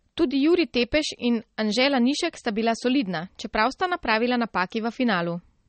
Tudi Jurij Tepeš in Anže Lanišek sta bila solidna, čeprav sta napravila napaki v finalu.